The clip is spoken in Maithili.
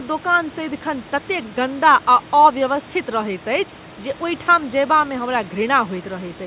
दोकान सदिखन ततेक गन्दा आ अव्यवस्थित रहैत अछि जे ओहिठाम जयबामे हमरा घृणा होइत रहैत